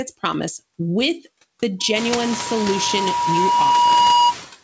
promise with the genuine solution you offer,